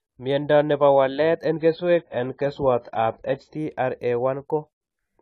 Miondo nebo walet en keswek en keswat ab HTRA1 ko